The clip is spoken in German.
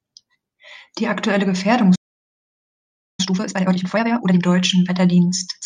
Die aktuelle Gefährdungsstufe ist bei der örtlichen Feuerwehr oder dem Deutschen Wetterdienst